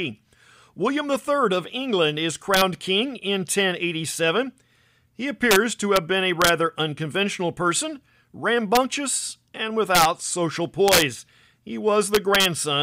William III of England is crowned king in 1087. He appears to have been a rather unconventional person, rambunctious, and without social poise. He was the grandson